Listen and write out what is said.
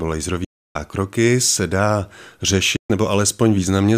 laserovými zákroky se dá řešit nebo alespoň významně